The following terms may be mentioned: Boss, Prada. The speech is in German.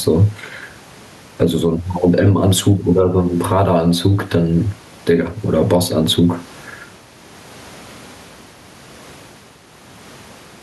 so. Also so ein m anzug oder so ein Prada-Anzug, dann, Digga, oder Boss-Anzug.